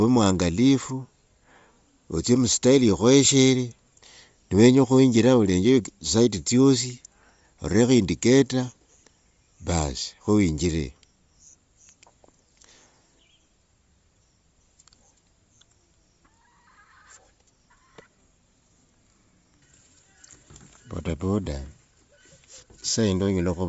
mwangalifu, otsie mu style yo khoeshere, niwenya khwinjira olenjere tsi side tsyosi, orekho indicator, baas, kho winjire. Bodaboda saa yindi onyela